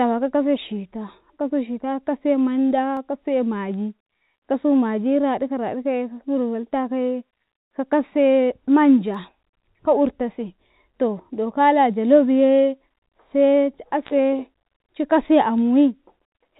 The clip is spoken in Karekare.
cafa ka kase shitta ka kasu shittaye kase manda kase magi kasu magiye raɗuka raɗukaye ka hurwaltakaye ka kasse manja ka urtasi to kala jalob ye se ci ase cikase amuyi